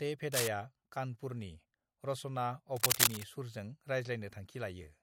भेदाया कानपुरनि, रश'ना अभधिनि सुरजों रायज्लायनो थांखि लायो ।"